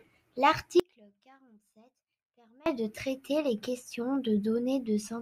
L’article de traiter les questions de données de